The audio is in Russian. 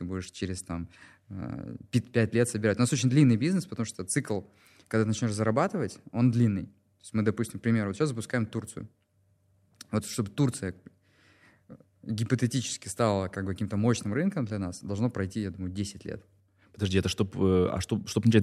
будешь через там 5 э, лет собирать. У нас очень длинный бизнес, потому что цикл, когда ты начнешь зарабатывать, он длинный. То есть мы, допустим, к примеру, вот сейчас запускаем Турцию. Вот чтобы Турция э, гипотетически стала как бы каким-то мощным рынком для нас, должно пройти, я думаю, 10 лет. Подожди, это чтобы, э, а чтобы, чтобы начать